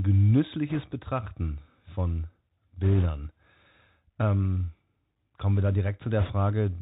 genüssliches Betrachten von Bildern. Ähm, kommen wir da direkt zu der Frage,